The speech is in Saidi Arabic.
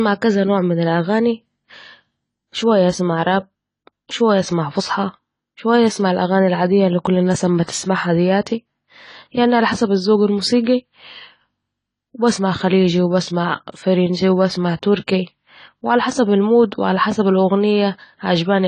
كذه نوع من الاغاني ، شوية اسمع راب شوية اسمع عربي فصحي شوية اسمع الاغاني العاديه الي كل الناس امتسمعها دياتي يعني على حسب الذوق الموسيقي، و بسمع خليجي ساعات بسمع فرنسي بسمع تركي، و على حسب المود وعلى حسب الاغنيه عجباني